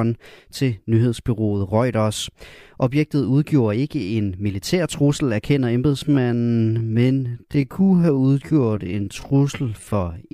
til nyhedsbyrået Reuters. Objektet udgjorde ikke en militær trussel, erkender embedsmanden, men det kunne have udgjort en trussel for